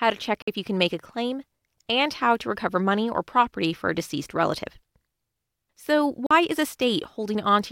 how to check if you can make a claim, and how to recover money or property for a deceased relative. So, why is a state holding on to